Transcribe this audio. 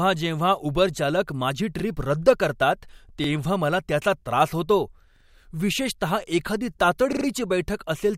जेव्हा उबर चालक माझी ट्रीप रद्द करतात तेव्हा मला त्याचा त्रास होतो, विशेषतः एखादी तातडीची बैठक असेल